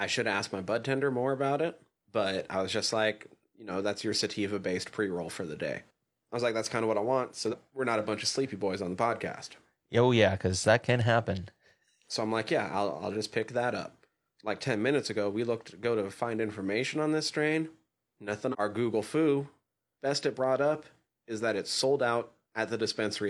I should ask my bud tender more about it, but I was just like, you know, that's your sativa based pre roll for the day. I was like, that's kind of what I want, so we're not a bunch of sleepy boys on the podcast. Oh yeah, because that can happen. So I'm like, yeah, I'll I'll just pick that up. Like ten minutes ago, we looked go to find information on this strain. Nothing Our Google Foo, best it brought up is that it's sold out at the dispensary